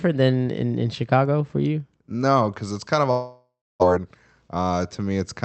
different than in, in Chicago for you? No, because it's kind of board. Uh, to me, it's kind